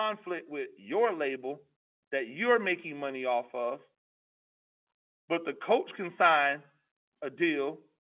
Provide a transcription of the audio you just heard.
conflict with your label that you're making money off of. But the coach can sign a deal.